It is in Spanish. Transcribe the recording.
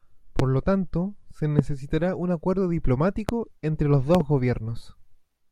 Por lo tanto, se necesitará un acuerdo diplomático entre los dos gobiernos.